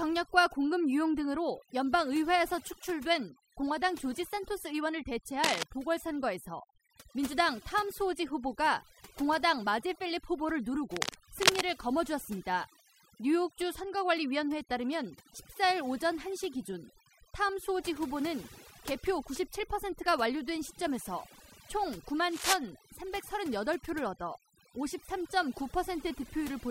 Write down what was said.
경력과 공금 유용 등으로 연방의회에서 축출된 공화당 조지 센토스 의원을 대체할 보궐선거에서 민주당 탐 소지 후보가 공화당 마지 필립 후보를 누르고 승리를 거머쥐었습니다. 뉴욕주 선거관리위원회에 따르면 14일 오전 1시 기준 탐 소지 후보는 개표 97%가 완료된 시점에서 총 91,338표를 얻어 53.9% 득표율을